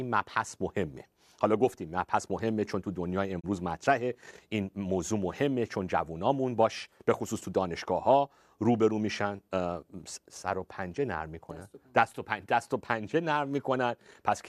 این مبحث مهمه حالا گفتیم مبحث مهمه چون تو دنیای امروز مطرحه این موضوع مهمه چون جوونامون باش به خصوص تو دانشگاه ها روبرو میشن سر و پنجه نرم میکنن دست و پنجه, دست و پنجه نرم میکنن پس